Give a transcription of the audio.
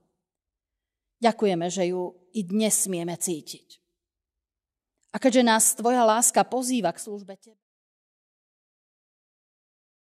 Ďakujeme, že ju i dnes smieme cítiť. A keďže nás Tvoja láska pozýva k službe Tebe, k aktívnemu životu viery,